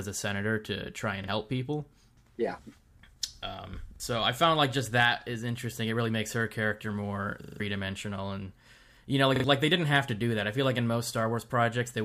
as a senator to try and help people yeah um, so I found like just that is interesting. It really makes her character more three dimensional, and you know, like like they didn't have to do that. I feel like in most Star Wars projects they